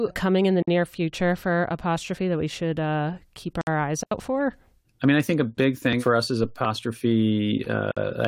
coming in the near future for Apostrophe that we should uh, keep our eyes out for? I mean, I think a big thing for us is Apostrophe. Uh, I